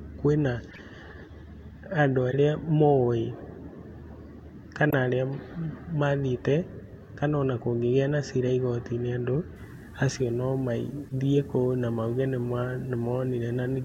kwĩna andũ arĩa moĩ kana arĩa mathiĩte kana onakũngĩgĩa na cira igoti-inĩ atĩ andũ acio mathiĩ kũu namauge atĩ nĩmonire nanginya